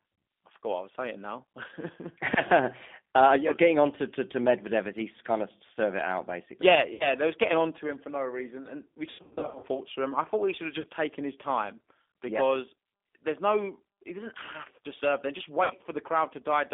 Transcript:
I forgot what I was saying now. uh, getting on to, to, to, Medvedev as he's kind of serve it out, basically. Yeah, yeah. They was getting on to him for no reason. And we saw the double faults from him. I thought he should have just taken his time because yeah. there's no, he doesn't have to serve Then Just wait for the crowd to die